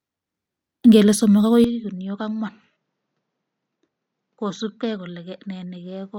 ingele somok bokoi ginuok angwan. Kosiibge kole nee nekekool